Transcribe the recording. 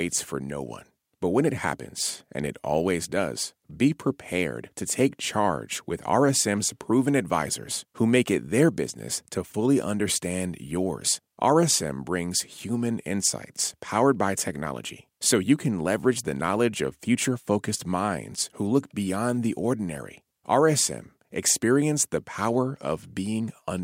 waits for no one. But when it happens, and it always does, be prepared to take charge with RSM's proven advisors who make it their business to fully understand yours. RSM brings human insights powered by technology so you can leverage the knowledge of future focused minds who look beyond the ordinary. RSM Experience the power of being